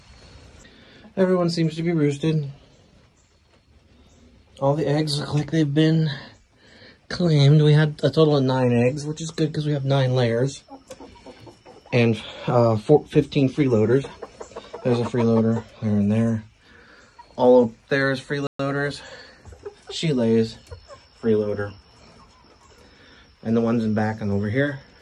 Everyone seems to be roosted all the eggs look like they've been claimed. We had a total of nine eggs, which is good because we have nine layers. And uh, four, 15 freeloaders. There's a freeloader there and there. All up there is freeloaders. She lays freeloader. And the ones in back and over here.